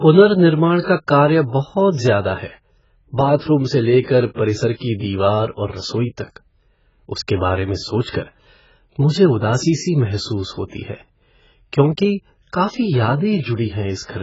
पुनर्निर्माण का कार्य बहुत ज़्यादा है, बाथरूम से लेकर परिसर की दीवार और रसोई तक, उसके बारे में सोच कर मुझे उदासी सी महसूस होती है क्योंकि काफी यादें जुड़ी हैं इस घर